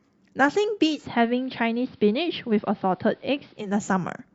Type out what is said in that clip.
nothing beats having Chinese Spinach with Assorted Eggs in the summer